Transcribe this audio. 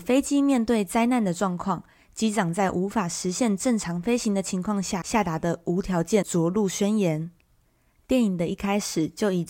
飞机面对灾难的状况。机长在无法实现正常飞行的情况下下达的无条件着陆宣言。电影的一开始就以